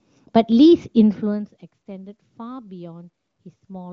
but Lee's influence extended far beyond his small